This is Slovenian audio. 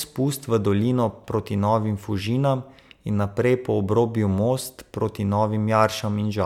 spust v dolino proti Novim Fužinam in naprej po obrobju Most proti Novim Jaršam in